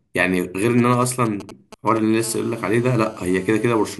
يعني غير ان انا اصلا الحوار اللي لسه اقول لك عليه ده لا هي كده كده برشلونه